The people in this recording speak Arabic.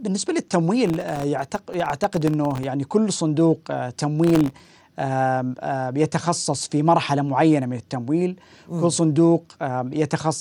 بالنسبة للتمويل يعتقد أنه يعني كل صندوق تمويل يتخصص في مرحلة معينة من التمويل كل صندوق يتخصص